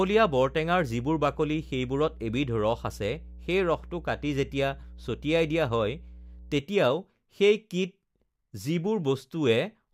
কোমলীয়া বৰটেঙাৰ যিবোৰ বাকলি, সেইবোৰত এবিধ ৰস আছে, সেই ৰসটো কাটি যেতিয়া চটিয়াই দিয়া হয় তেতিয়াও সেই কিট যিবোৰ বস্তুৱে